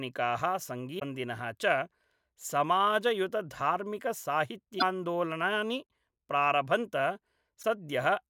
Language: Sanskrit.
दार्शनिकाः सङ्गीतवन्दिनः च समाजयुतधार्मिकसाहित्यिकान्दोलनानि प्रारभन्त सद्यः